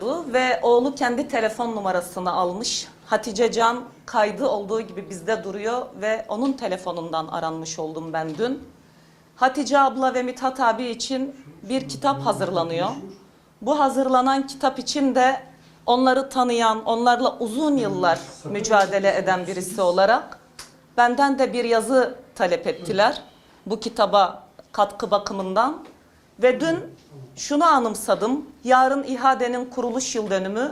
ve oğlu kendi telefon numarasını almış. Hatice Can kaydı olduğu gibi bizde duruyor ve onun telefonundan aranmış oldum ben dün. Hatice abla ve Mithat abi için bir kitap hazırlanıyor. Bu hazırlanan kitap için de onları tanıyan, onlarla uzun yıllar mücadele eden birisi olarak benden de bir yazı talep ettiler. Bu kitaba katkı bakımından ve dün şunu anımsadım. Yarın İHA'denin kuruluş yıl dönümü